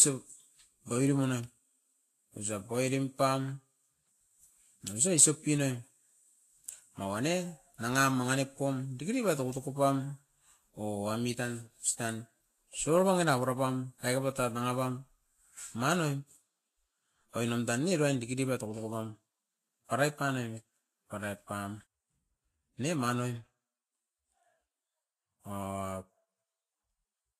isop boiro manan. Isop boirim pam, nanga iso isop pinan, mawa ne, nanga mangi nip pum dikidiki pai torotoko pam o-oami tan, ostan. Subana ina pura pan dakepat tat nanga pan omain oin, oin nam tan ne uruain dikidiki pai tokotoko pam, paraip panoimit, paraip pam nen anoin o-oinum.